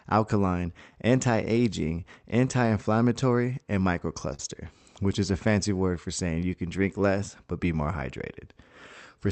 alkaline, anti aging, anti inflammatory, and microcluster, which is a fancy word for saying you can drink less but be more hydrated. For